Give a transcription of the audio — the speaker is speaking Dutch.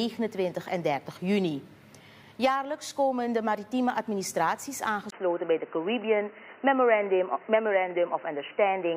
29 en 30 juni. Jaarlijks komen de maritieme administraties aangesloten bij de Caribbean Memorandum, Memorandum of Understanding